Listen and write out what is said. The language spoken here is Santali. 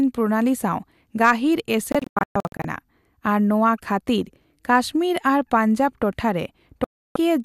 ᱯᱨᱚᱱᱟᱞᱤ ᱥᱟᱣ ᱜᱟᱹᱦᱤᱨ ᱮᱥᱮᱨ ᱯᱟᱲᱟᱣ ᱟᱠᱟᱱᱟ, ᱟᱨ ᱱᱚᱣᱟ ᱠᱷᱟᱛᱤᱨ ᱠᱟᱥᱢᱤᱨ ᱟᱨ ᱯᱟᱧᱡᱟᱵᱽ ᱴᱚᱴᱷᱟ ᱨᱮ ᱴᱚᱴᱷᱟᱠᱤᱭᱟᱹ